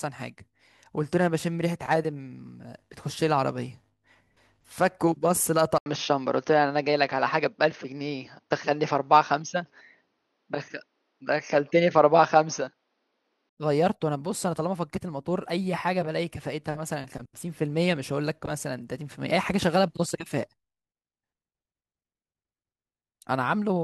حاجة قلت له انا بشم ريحة عادم آه، بتخش لي العربية فك وبص لقطع من الشمبر قلت له يعني انا جاي لك على حاجه ب 1000 جنيه دخلني في 4 5 دخل... دخلتني في 4 5 غيرته انا بص انا طالما فكيت الموتور اي حاجه بلاقي كفاءتها مثلا 50% مش هقول لك مثلا 30% اي حاجه شغاله بنص كفاءه انا عامله